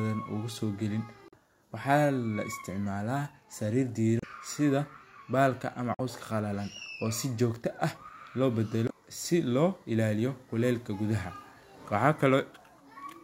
badan u usogalin, waxaa laisticmala sarir diran sitha balka ama coska qalalan oo si jogta ah lo badalo silo ilaliyo kulelka gidhaha, waxaa kalo